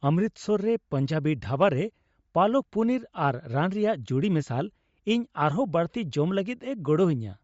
ᱚᱢᱨᱤᱛᱥᱚᱨ ᱨᱮ ᱯᱟᱧᱡᱟᱵᱤ ᱰᱷᱟᱵᱟ ᱨᱮ ᱯᱟᱞᱚᱠ ᱯᱚᱱᱤᱨ ᱟᱨ ᱱᱟᱱ ᱨᱮᱭᱟᱜ ᱡᱩᱲᱤᱼᱢᱮᱥᱟᱞ ᱤᱧ ᱟᱨᱦᱚᱸ ᱵᱟᱹᱲᱛᱤ ᱡᱚᱢ ᱞᱟᱹᱜᱤᱫᱼᱮ ᱜᱚᱦᱚᱲᱤᱧᱟᱹ ᱾